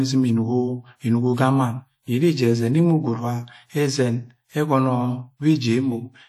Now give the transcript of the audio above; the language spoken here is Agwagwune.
izɉm enugo, enugo ga mann, ere iji ẹzẹn emo gwud wa ẹzẹn ẹgọnọ beji emo.